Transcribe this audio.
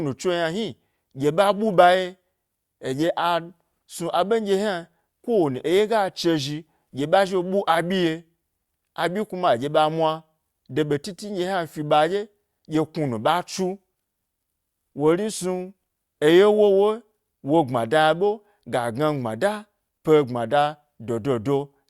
knu tso yna yni ɗye ɓa ɓuɓa ye, eɗye a snu aɓen ɗye hna ko wani eye ga che zhi ɗye ɓa zhi wo ɓu aɓyi ye abyi kuna, aɗye ɓa mwa de ɓetiti yna fi ɓa ɗye, ɗye knunu ɓa tsu wori snu, eye wowo wo gbmada ɓe ga gnami gbmada pe gbmado do do do